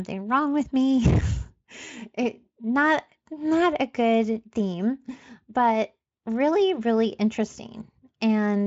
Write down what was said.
something wrong with me. it, not, not a good theme, but really, really interesting. And